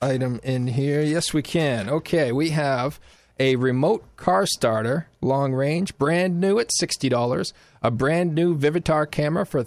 item in here. Yes, we can. Okay, we have a remote car starter, long range, brand new at $60, a brand new Vivitar camera for